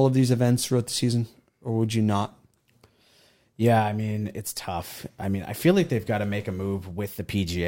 of these events throughout the season or would you not? Yeah, I mean, it's tough. I mean, I feel like they've got to make a move with the PGA,